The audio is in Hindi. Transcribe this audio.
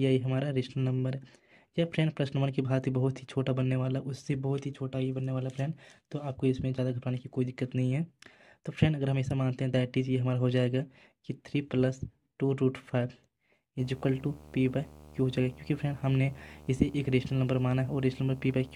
यही हमारा रेशनल नंबर है यह फ्रेंड प्लस नंबर की भांति बहुत ही छोटा बनने वाला उससे बहुत ही छोटा ही बनने वाला फ्रेंड तो आपको इसमें ज़्यादा घबराने की कोई दिक्कत नहीं है तो फ्रेंड अगर हम ऐसा मानते हैं दैट इज़ ये हमारा हो जाएगा कि three plus two root five is equal to P by q हो जाएगा क्योंकि फ्रेंड हमने इसे एक रेशनल नंबर माना है और रेशनल नंबर पी बाई